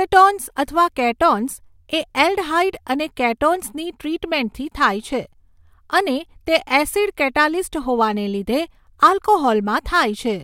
Acetones અથવા ketones એ aldehyde અને કેટોન્સની ટ્રીટમેન્ટથી થાય છે અને તે એસિડ કેટાલીસ્ટ હોવાના લીધે આલ્કોહોલમાં થાય છે.